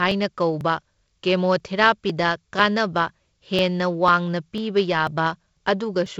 ꯍꯥꯢꯅ ꯀꯧꯕ ꯀꯦꯃꯣꯊꯦꯔꯥꯄꯤꯗ ꯀꯥꯟꯅꯕ ꯍꯦꯟꯅ ꯋꯥꯡꯅ ꯄꯤꯕ ꯌꯥꯕ ꯑꯗꯨꯒꯁꯨ